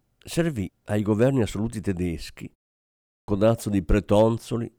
servì ai governi assoluti tedeschi codazzo di pretonzoli,